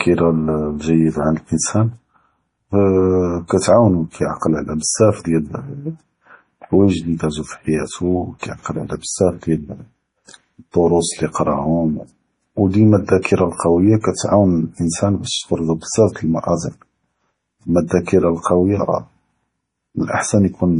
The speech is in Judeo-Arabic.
אלג’ידה ענד לאנסאן אאה כיתעאונו כיעקל עלא בזאף דיאל אלחואיג’ לי דאזו פחיאתו، כיעקל עלא בזאף דיאל אדרוס לי קראهم، ו דימא אלדאכרה אלפוריה כתעאונ לאנסאן באש תפוצ’ו בזאף ד אלמאאזק، אלא אלדאכרה אלקויה, מן אלאחסן יכון